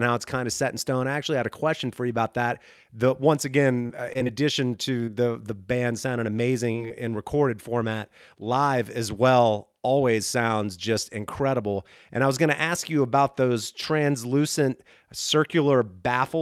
how it's kind of set in stone. I actually had a question for you about that. The once again, uh, in addition to the the band sounding amazing in recorded format, live as well always sounds just incredible. And I was going to ask you about those translucent circular baffles